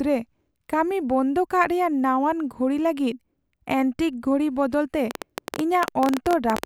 ᱠᱟᱹᱢᱤ ᱵᱚᱱᱫᱚ ᱠᱟᱜ ᱨᱮᱭᱟᱜ ᱱᱟᱣᱟᱱ ᱜᱷᱚᱲᱤ ᱞᱟᱹᱜᱤᱫ ᱮᱹᱱᱴᱤᱠ ᱜᱷᱚᱲᱤ ᱵᱚᱫᱚᱞᱛᱮ ᱤᱧᱟᱹᱜ ᱚᱱᱛᱚᱨ ᱨᱟᱹᱯᱩᱫ